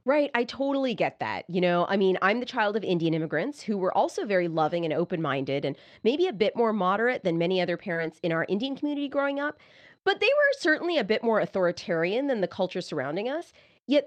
Right, I totally get that. You know, I mean, I'm the child of Indian immigrants who were also very loving and open minded and maybe a bit more moderate than many other parents in our Indian community growing up, but they were certainly a bit more authoritarian than the culture surrounding us. Yet